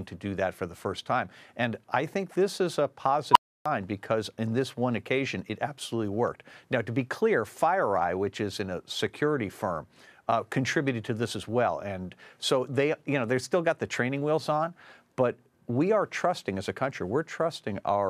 to do that for the first time. And I think this is a positive sign because in this one occasion, it absolutely worked. Now, to be clear, FireEye, which is in a security firm, uh, contributed to this as well. And so they, you know, they've still got the training wheels on, but we are trusting as a country, we're trusting our